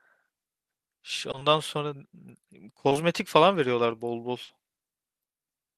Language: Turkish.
Ş- Ondan sonra n- kozmetik falan veriyorlar bol bol.